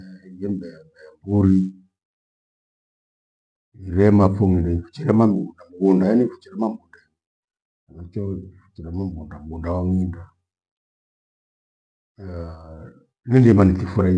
iimbe- mbembe mborii. Iremapho mndu akikucherema mndu kamegunda aini kucherema mgunde henachio kinamamgunda mgunda wa mghunda nyinda. nindima nitifurahi,